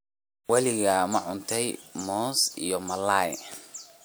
Weligaa ma cuntay muus iyo malaay?